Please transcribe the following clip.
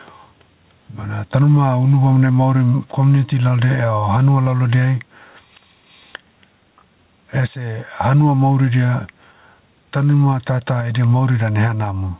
Bena taunima unu bamona emaurim, community laldiai o, hanua lalodiai, ese hanua mauridia, tanima tata edia mauri dan eha namom.